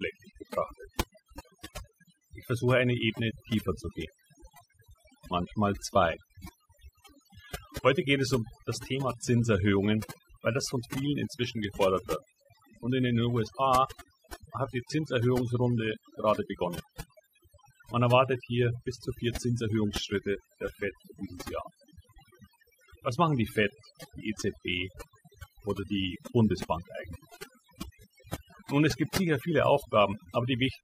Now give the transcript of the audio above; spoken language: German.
oberflächlich betrachtet. Ich versuche eine Ebene tiefer zu gehen. Manchmal zwei. Heute geht es um das Thema Zinserhöhungen, weil das von vielen inzwischen gefordert wird. Und in den USA hat die Zinserhöhungsrunde gerade begonnen. Man erwartet hier bis zu vier Zinserhöhungsschritte der Fed für dieses Jahr. Was machen die Fed, die EZB oder die Bundesbank eigentlich? Nun, es gibt sicher viele Aufgaben, aber die